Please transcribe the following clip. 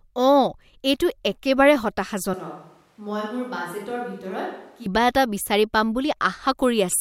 অঁ, এইটো একেবাৰে হতাশাজনক। মই মোৰ বাজেটৰ ভিতৰত কিবা এটা বিচাৰি পাম বুলি আশা কৰি